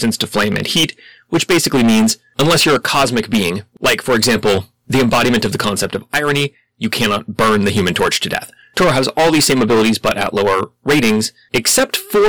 to flame and heat, which basically means unless you're a cosmic being, like for example, the embodiment of the concept of irony. You cannot burn the human torch to death. Toro has all these same abilities, but at lower ratings, except for